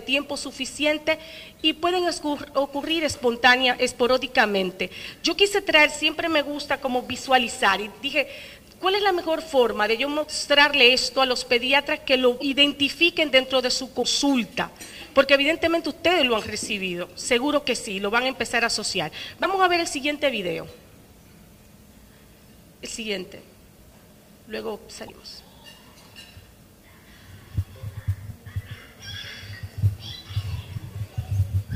tiempo suficiente y pueden ocurrir espontáneamente, esporódicamente. Yo quise traer, siempre me gusta como visualizar y dije, ¿cuál es la mejor forma de yo mostrarle esto a los pediatras que lo identifiquen dentro de su consulta? Porque evidentemente ustedes lo han recibido, seguro que sí, lo van a empezar a asociar. Vamos a ver el siguiente video. El siguiente luego salimos.